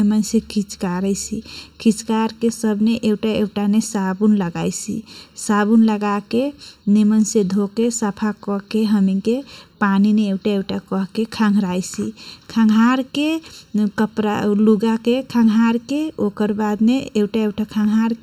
निमनसे खिचकारैछि, खिचकारके सबने एउटा एउटा ने साबुन लगाइछि, साबुन लगाके निमन से धोके, सफा कके हमीनके पानीमे एउटा एउटा कहके खङराइछि, खङराके कपडा लुगााके खङरारके ओकर वादने एउटा एउटा खङारके